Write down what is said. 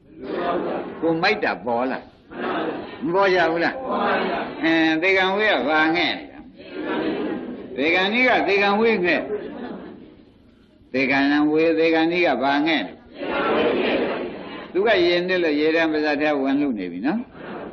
ဘူးကိုမိုက်တာပေါ်လားမပေါ်ကြဘူးလားအဲသေကံဝဲကဘာငဲ့ဒေဂန်ကြီးကဒေဂန်ဝေးငဲ့ဒေဂန်ဝေးဒေဂန်ကြီးကဘာငဲ့သူကရင်နဲ့လို့ရေတန်းပါးစပ်ထဲဝင်လို့နေပြီနော်